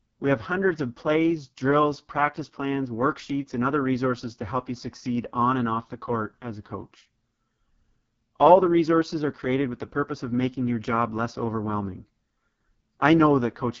We have hundreds of plays, drills, practice plans, worksheets, and other resources to help you succeed on and off the court as a coach. All the resources are created with the purpose of making your job less overwhelming. I know that coaching